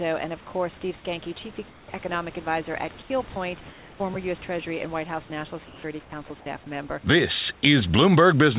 And of course, Steve Skancke, Chief economic advisor at Keel Point, former U.S. Treasury and White House National Security Council staff member. This is Bloomberg Business